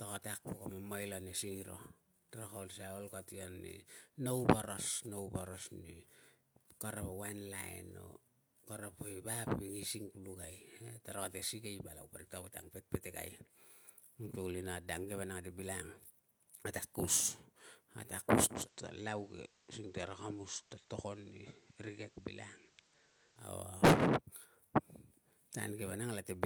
taka tak pok a mamaila ane singira. Tara ka ol si ol kati ani nau varas, nau varas, ni kara wan lain or kara poi vap ingising pulukai. E, tara kate sikei palau, parik tarapa angpepetekai. Tukulina, dang ke vanang kate bilangang. Ate akus, ate akus ta lau ke using tara kamus ta tokon ni rikek bilangang tan ke vanang kalate